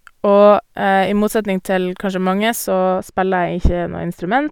Og i motsetning til kanskje mange, så spiller jeg ikke noe instrument.